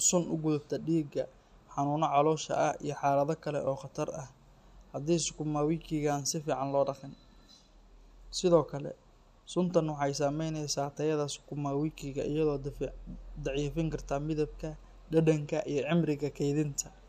sun u gudubta dhiigga, xanuuno caloosha ah, iyo xaalado kale oo khatar ah haddii sukuma wikiga aan si fiican loo dhaqin. Sidoo kale, suntan waxay saameyneysaa tayada sukuma wikiga iyadoo daciifin karta midabka, dhadhanka, iyo cimriga keydinta.